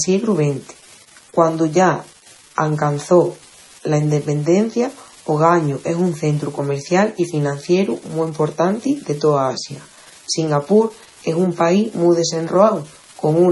siegru XX, quandu ya ancançó l endependencia. Ogañu es un centru comercial i financieru mu emportanti de toa Asia. Singapur es un país mu desenroau, con una